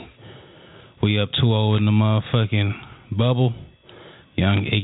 we up 2 0 in the motherfucking bubble. Young Iggy